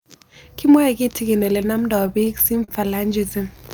Kimwae kitigin ole namdoi piik Symphalangism